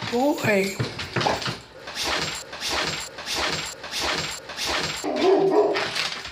boy.